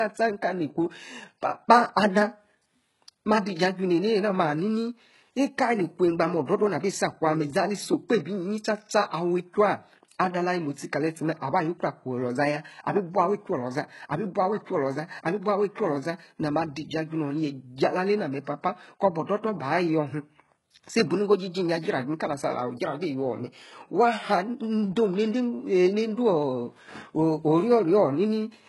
sta-sta, ni kaleni ku, ada ma, diji aju nor enena-nah ma hami ika, aleni, ikwe egba moh, odor-odor-na bi si. Akwa, izama isi okpebi-iyie sta-sta, awa, echu-waa, adaala gimosh kale-tie mer, aba yie-akro akor-olo-za yaa abi bua, wa echu olo-za, abi bua, wa echu olo-za, na ma dijie ajuno, ye-jieala-alena, mer papah, kor bodo-dor bayor, him, si bu-niggo, jejim yaa, gradimi kala, asi, igra-di iwor mer, wa haa, adom nede, orio-rio ni-mi-